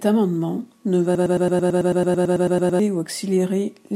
amendement ne va ou accélérer les